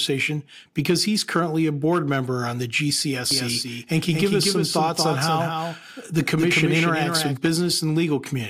conversation because he's currently a board member on the GCSC and can give us some thoughts on how the commission interacts with business and legal